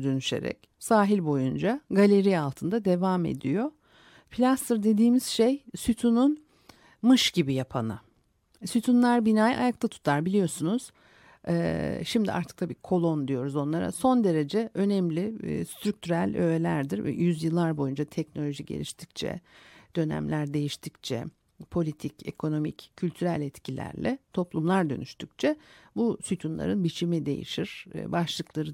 dönüşerek sahil boyunca galeri altında devam ediyor. Plaster dediğimiz şey sütunun mış gibi yapanı. Sütunlar binayı ayakta tutar biliyorsunuz. E, şimdi artık tabii kolon diyoruz onlara. Son derece önemli e, strüktürel öğelerdir. Yüzyıllar boyunca teknoloji geliştikçe, dönemler değiştikçe, politik, ekonomik, kültürel etkilerle toplumlar dönüştükçe bu sütunların biçimi değişir, e, başlıkları